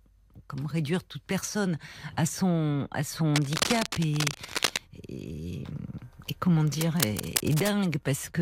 comme réduire toute personne à son, à son handicap et et comment dire est, dingue parce